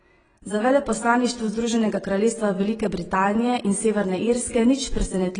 Za veleposlaništvo Združenega kraljestva Velike Britanije in Severne Irske nič presenetljivega,